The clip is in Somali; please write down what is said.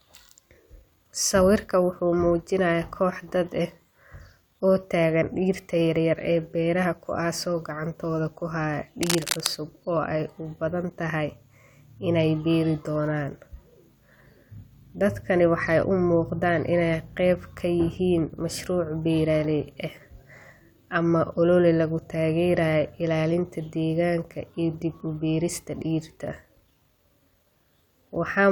Sawiirkaan wuxuu mujinaaya koox dad ah oo taagan diirta yaryar oo beeraha, kuwaas oo gacantooda kuhaaya diir cusub oo aay ubadan tahay ineey beeri Doonan, dadkani waxeey umuuqdaan ineey qeyb kayihiin mashruuc beeraleey ah, ama oloola lagu taagerayo ilaalinta deganka iyo dib ubeerista dirta, waxaa